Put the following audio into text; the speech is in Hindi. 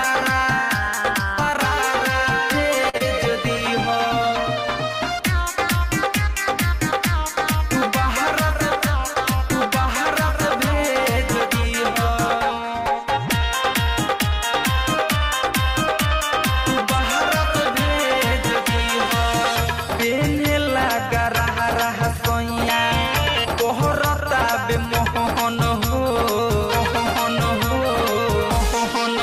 रे मोहन हो मोहन हो मोहन